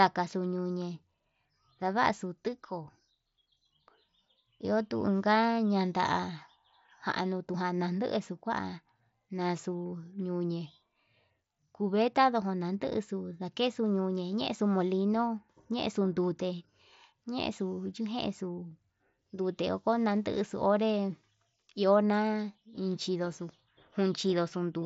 ndakaxuu ñuñe ndavaxuu tiko ñiun tukaña anda januun duu ñanda njanaxu nandexu kuan ñañune, cubeta kutu ndaniuxu quesuu ñui quesu molino quesu ndute ñexuu chikexu kute onandexu onré iho na inchinduxu junchidoxo ndute